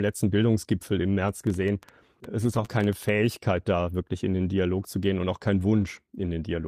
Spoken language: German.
letzten Bildungsgipfel im März gesehen. Es ist auch keine Fähigkeit da, wirklich in den Dialog zu gehen und auch kein Wunsch, in den Dialog